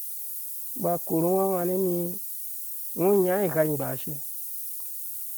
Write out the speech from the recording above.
uba ukoru unganimi ungo inyaɔ igha ingbaasher